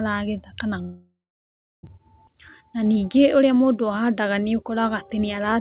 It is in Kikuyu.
aragetha kana Na ningĩĩ ũrĩa mundũ ahandaga nĩ ũrakora atĩ